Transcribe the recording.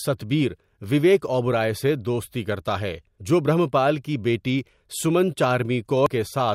ستبیر وویک اوبرائے سے دوستی کرتا ہے جو برہمپال کی بیٹی سمن چارمی کور کے ساتھ